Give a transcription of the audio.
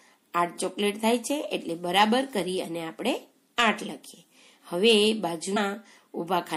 આઠ ચોકલેટ થાય છે એટલે બરાબર કરી અને આપણે આઠ લખીએ હવે બાજુના ઊભા